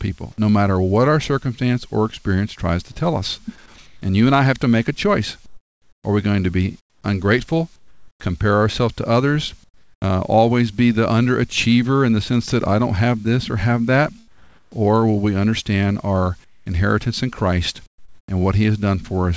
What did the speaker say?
people, no matter what our circumstance or experience tries to tell us. And you and I have to make a choice. Are we going to be ungrateful, compare ourselves to others, uh, always be the underachiever in the sense that I don't have this or have that? Or will we understand our inheritance in Christ and what He has done for us